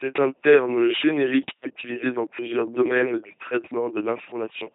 C'est un terme générique utilisé dans plusieurs domaines du traitement de l'information.